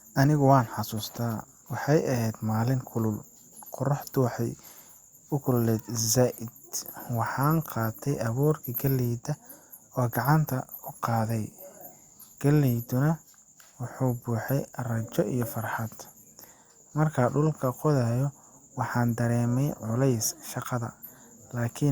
Anigu waan xasuustaa. Waxay ahayd maalin kulul, qorraxdu waxay u kululeed zaid. Waxaan qaatay abuurkii galleyda oo gacanta ku qaaday, galeyduna wuxuu buuxay rajo iyo farxad. Markaan dhulka qodayay, waxaan dareemayay culayska shaqada, laakiin